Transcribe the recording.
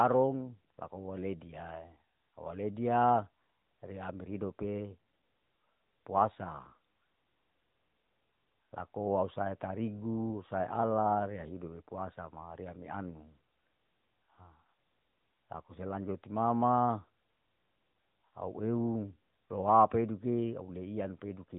karong, hualeidi ai. huleidia riya amir hidope puasa, la au saa tarigu, sae ala, riya hidop, puasa ma riya mi anu, aku selanjut mama au eu loa peduke le ian peduke,